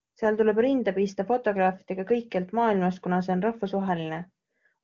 Seal tuleb rinda pista fotograafidega kõikjalt maailmast, kuna see on rahvusvaheline -